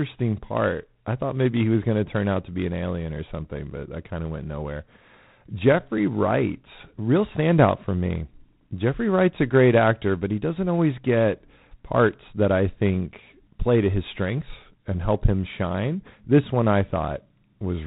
interesting part. I thought maybe he was going to turn out to be an alien or something, but that kind of went nowhere. Jeffrey Wright, real standout for me. Jeffrey Wright's a great actor, but he doesn't always get parts that I think play to his strengths and help him shine. This one I thought was